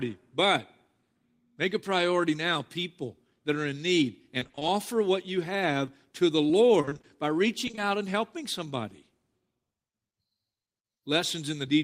But make a priority now, people that are in need and offer what you have to the Lord by reaching out and helping somebody. Lessons in the